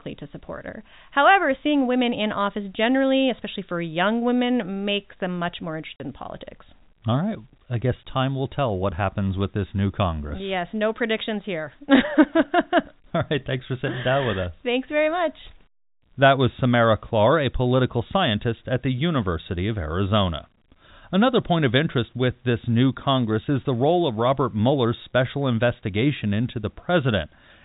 to support her. However, seeing women in office generally, especially for young women, makes them much more interested in politics. All right. I guess time will tell what happens with this new Congress. Yes, no predictions here. All right. Thanks for sitting down with us. Thanks very much. That was Samara Klar, a political scientist at the University of Arizona. Another point of interest with this new Congress is the role of Robert Mueller's special investigation into the president.